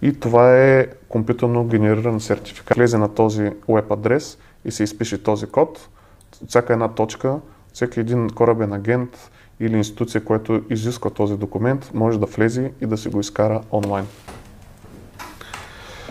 и това е компютърно генериран сертификат, влезе на този веб адрес и се изпише този код, всяка една точка, всеки един корабен агент или институция, която изисква този документ, може да влезе и да си го изкара онлайн.